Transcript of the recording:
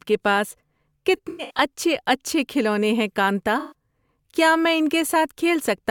کے پاس کتنے اچھے اچھے کھلونے ہیں، کانتا۔ کیا میں ان کے ساتھ کھیل سکتا